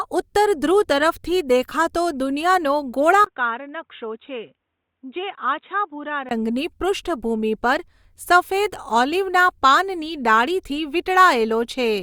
ઉત્તર ધ્રુવ તરફથી દેખાતો દુનિયાનો ગોળાકાર નકશો છે, જે આછા ભૂરા રંગની પૃષ્ઠભૂમિ પર સફેદ ઓલીવના પાનની ડાળીથી વીંટળાયેલો છે.